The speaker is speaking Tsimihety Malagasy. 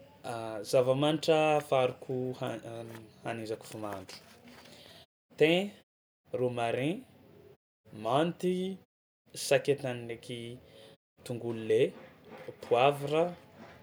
Zava-manitra afaroko ha- an- anaizako fo mahandro: thym, romarin, menthe, sakay tany ndraiky tongolo lay poavra